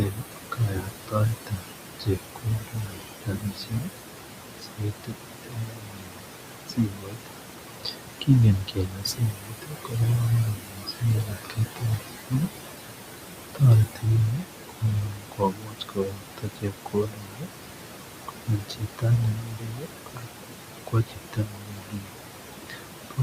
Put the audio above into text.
kayaktoet zaidi en eeh simoit kingeen kele simoit kobaa kamanuut en at Kai tuguul amuun ii taretii biik komuuch koyaktaa chepkondook kobuun chitoo nemii ireyuu ak kowa chitoo ole Mii ole loo bo